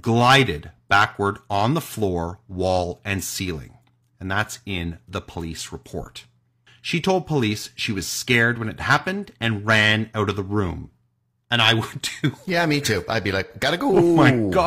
glided backward on the floor, wall, and ceiling. And that's in the police report. She told police she was scared when it happened and ran out of the room. And I would too. Yeah, me too. I'd be like, gotta go. Oh my